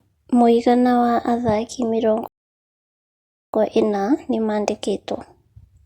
Mũigana wa athaki mĩrongo ĩna nĩmandĩkĩtwo.